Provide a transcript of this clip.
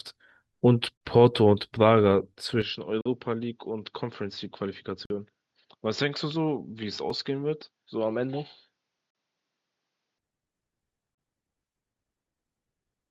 und Porto und Braga zwischen Europa League und Conference League Qualifikation. Was denkst du so, wie es ausgehen wird? So am Ende?